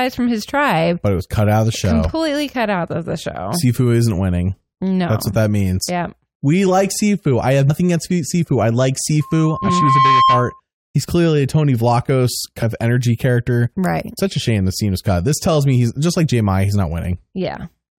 from his tribe. But it was cut out of the show. Completely cut out of the show. Sifu isn't winning. No, that's what that means. Yeah, we like Sifu. I have nothing against Sifu. I like Sifu. Mm-hmm. I mm-hmm. he was a bigger part. He's clearly a Tony Vlachos kind of energy character. Right. Such a shame the scene was cut. This tells me he's just like J. Maya. He's not winning. Yeah.